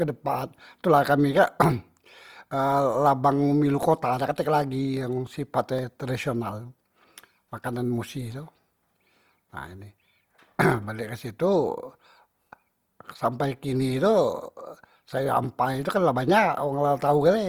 kedepan, tula kami kak labang milu kota dak tek lagi yang sipat e tradisional makanan musi tu, ha ini balek ke situ sampai kini tu sayor ampai tu kan la banyak wong la tau